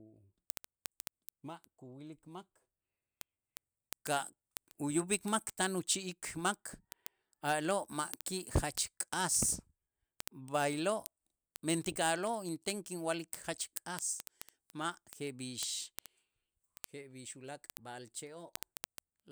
ma' kuwilik mak ka' uyub'ik mak tan uchi'ik mak a'lo' ma' ki' jach k'as, b'aylo' mentik a'lo' inten kinwa'lik jach k'as, ma' jeb'ix jeb'ix ulaak' b'a'alche'oo'